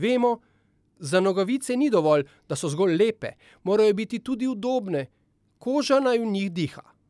vemo, za nogavice ni dovolj, da so zgolj lepe, morajo biti tudi udobne, koža naj v njih diha.